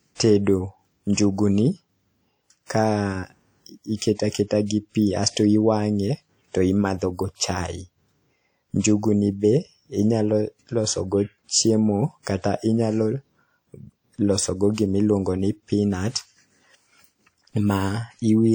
tedo njugu ni ka ikete aketa gi pii asto iwang'e to imadho go chai. Njugu ni be inyalo loso go chiemo kata inyalo loso go gimi luongo ni peanut ma